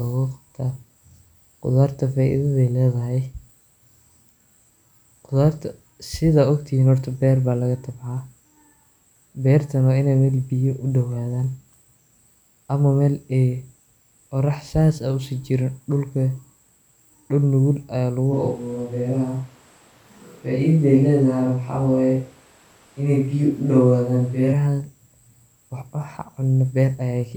waa khudarta faiadda ay ledahay oo dul nugul aya lagu beraa, oo marka kabacdi bahasha marki labero waxaa laqabta oo lahabeyaa. Faidadhana waxa waye iney biyaa u dawadan wayo waxan cuno ber ayey